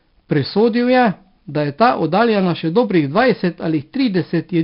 Presodil je, da je ta oddaljena še dobrih dvajset ali trideset